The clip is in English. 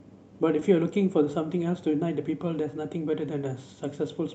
but if you're looking for the something has to unite the people there's nothing better than a successful